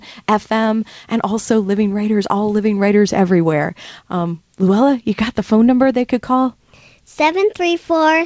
FM and also Living Writers, all Living Writers everywhere. Um, Luella, you got the phone number they could call? 734